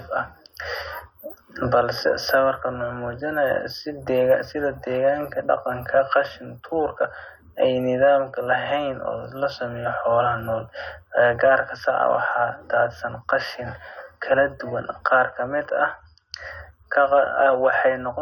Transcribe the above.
ah balse sawirkan mxuu muujinaya sidha deeganka daqanka qashin tuurka ay nidham laheyn. Agagarka sacaa waxa daadsan qashin kala duwaan qaar kamid ah waxay noqon